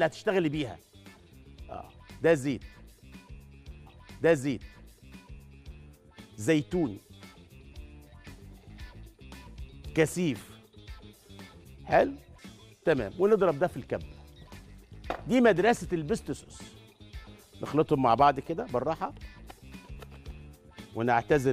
هتشتغلي بيها اه ده زيت زيتون كثيف حلو تمام ونضرب ده في الكبه دي مدرسه البستسوس نخلطهم مع بعض كده بالراحه ونعتذر